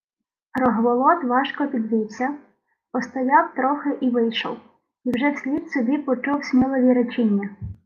Рогволод важко підвівся, постояв трохи й вийшов, і вже вслід собі почув Смілові речіння: